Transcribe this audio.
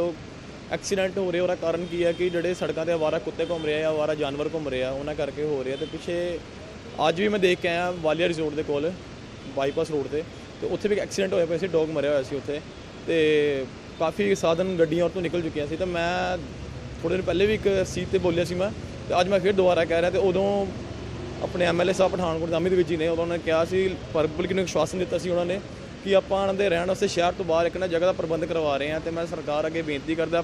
ਉਹ ਐਕਸੀਡੈਂਟ ਹੋ ਰਹੇ ਉਹਦਾ ਕਾਰਨ ਕੀ ਹੈ ਕਿ ਜਿਹੜੇ ਸੜਕਾਂ ਤੇ ਆਵਾਰਾ ਕੁੱਤੇ ਘੁੰਮ ਰਹੇ ਆ ਆਵਾਰਾ ਜਾਨਵਰ ਘੁੰਮ ਰਹੇ ਆ ਉਹਨਾਂ ਕਰਕੇ ਹੋ ਰਿਹਾ ਤੇ ਪਿੱਛੇ ਅੱਜ ਵੀ ਮੈਂ ਦੇਖ ਕੇ ਆਇਆ ਵਾਲੀਆ ਰਿਜ਼ੋਰਟ ਦੇ ਕੋਲ ਬਾਈਪਾਸ ਰੋਡ ਤੇ ਤੇ ਉੱਥੇ ਵੀ ਇੱਕ ਐਕਸੀਡੈਂਟ ਹੋਇਆ ਪਿਆ ਸੀ ਡੌਗ ਮਰਿਆ ਹੋਇਆ ਸੀ ਉੱਥੇ ਤੇ ਕਾਫੀ ਸਾਧਨ ਗੱਡੀਆਂ ਤੋਂ ਨਿਕਲ ਚੁੱਕੀਆਂ ਸੀ ਤਾਂ ਮੈਂ ਥੋੜੇ ਦਿਨ ਪਹਿਲੇ ਵੀ ਇੱਕ ਸੀਟ ਤੇ ਬੋਲਿਆ ਸੀ ਮੈਂ ਤੇ ਅੱਜ ਮੈਂ ਫਿਰ ਦੁਬਾਰਾ ਕਹਿ ਰਿਹਾ ਤੇ ਉਦੋਂ ਆਪਣੇ ਐਮਐਲਏ ਸਾਹਿਬ ਪਠਾਨਕੋਟ ਗਾਮੀ ਦੇ ਵਿੱਚ ਹੀ ਨੇ ਉਹਨਾਂ ਨੇ ਕਿਹਾ ਸੀ ਪਬਲਿਕ ਨੂੰ ਵਿਸ਼ਵਾਸਨ ਦਿੱਤਾ ਸੀ ਉਹਨਾਂ ਨੇ ਕਿ ਆਪਾਂ ਆਣ ਦੇ ਰਹਿਣ ਵਾਸਤੇ ਸ਼ਹਿਰ ਤੋਂ ਬਾਹਰ ਇੱਕ ਨਾ ਜਗ੍ਹਾ ਦਾ ਪ੍ਰਬੰਧ ਕਰਵਾ ਰਹੇ ਹਾਂ ਤੇ ਮੈਂ ਸਰਕਾਰ ਅੱਗੇ ਬੇਨਤੀ ਕਰਦਾ